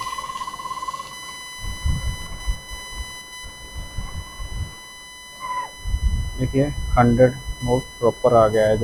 देखिए hundred note proper आ गया है